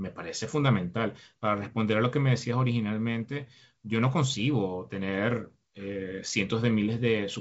me parece fundamental. Para responder a lo que me decías originalmente, yo no concibo tener eh, cientos de miles de